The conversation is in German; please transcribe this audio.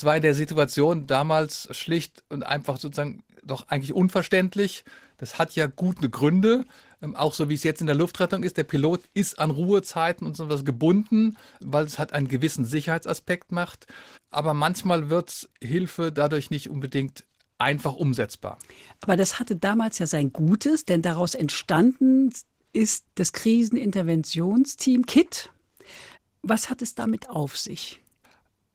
war in der Situation damals schlicht und einfach sozusagen doch eigentlich unverständlich. Das hat ja gute Gründe, ähm, auch so wie es jetzt in der Luftrettung ist. Der Pilot ist an Ruhezeiten und sowas gebunden, weil es hat einen gewissen Sicherheitsaspekt macht. Aber manchmal wird Hilfe dadurch nicht unbedingt einfach umsetzbar. Aber das hatte damals ja sein Gutes, denn daraus entstanden ist das Kriseninterventionsteam KIT. Was hat es damit auf sich?